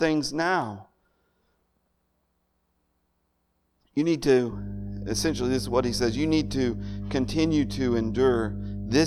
things now. You need to, essentially, this is what he says you need to continue to endure this